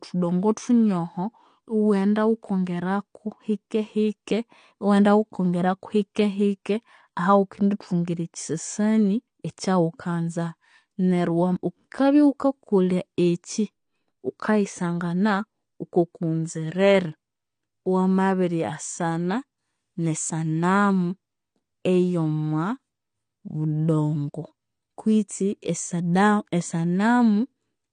othudongo thunyoho, iwaghenda ghukongeraku hikehike, iwaghenda ghukongeraku hikehike ahaghukendithungira ekyisasani ekyaghukanza. Neryo ghukabya ghukakolha ekyi, ghukayisangana okwokughunzerera, iwamabiryasana nesanamu eyomwabudongo kutse esada esanamu